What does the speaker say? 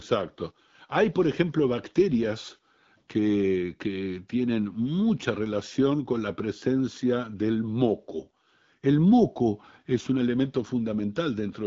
Exacto. Hay, por ejemplo, bacterias que, tienen mucha relación con la presencia del moco. El moco es un elemento fundamental dentro